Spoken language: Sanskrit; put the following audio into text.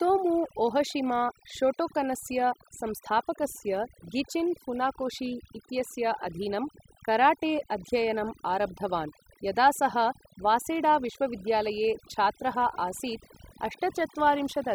त्सुतोमु ओहशिमा शोटोकनस्य संस्थापकस्य गिचिन् फुनाकोशी इत्यस्य अधीनं कराटे अध्ययनं आरब्धवान्, यदा सः वासेडा विश्वविद्यालये छात्रः आसीत्, अष्टचत्वारिंशदधिक